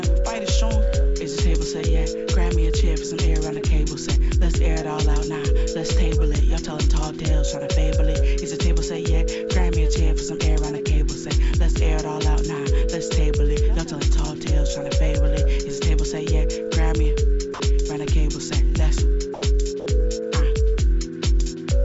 the fight is shown. Is the table set yet? Grab me a chair for some air on the cable set. Let's air it all out now. Let's table it. Y'all telling tall tales, trying to fable it. Is the table set yet? Grab me a chair for some air on the cable set. Let's air it all out now. Let's table it. Y'all telling tall tales, trying to fable it. Is the table set yet? Grab me around the cable set. Let's. Uh.